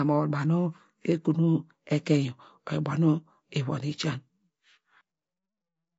ona nu ekun ekeiny yor, oyor ubanu ova nu ojan.